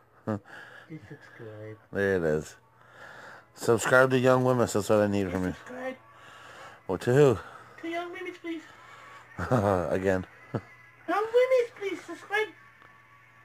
Please subscribe. There it is. Subscribe to Young women. That's what I need from you. Subscribe. What to who? To Young women, please. Again. young women, please subscribe.